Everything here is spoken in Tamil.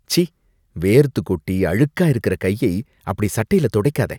ச்சீ! வேர்த்து கொட்டி அழுக்கா இருக்கற கையை அப்படி சட்டைல தொடைக்காத.